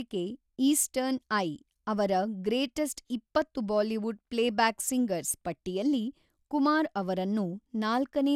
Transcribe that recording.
'eastern eye' ಅವರ 'greatest ಇಪ್ಪತ್ತು Bollywood playback singers' ಪಟ್ಟಿಯಲ್ಲಿ ಕುಮಾರ್ ಅವರನ್ನು ನಾಲ್ಕನೇ